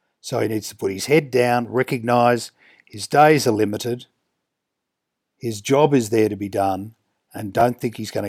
So he needs to put his head down, recognize his days are limited, his job is there to be done, and don't think he's going